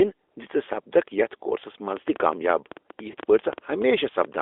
ز ژٕ سپدکھ یتھ کورسس منز تہ کامیاب یتھ پٲٹھۍ ژٕ ہمیشہ سپدان